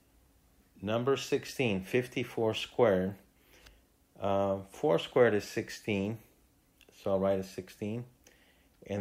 number 16, 54 squared. Uh, 4 squared is 16, so I'll write a 16. And